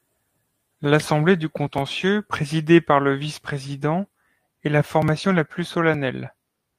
L'assemblée du contentieux, présidée par le vice-président, est la formation la plus solennelle.